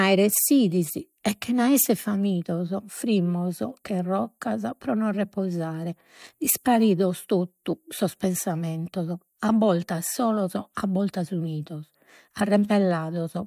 sidis e chen'essere famidos, frimmos che roccas pro nos reposare, isparidos totu sos pensamentos, a boltas solos a boltas unidos arrempellados